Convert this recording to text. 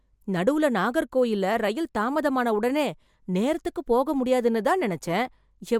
நடுவுல நாகர்கோயில்ல ரயில் தாமதமான உடனே நேரத்துக்குப் போக முடியாதுன்னு தான் நினச்சேன்.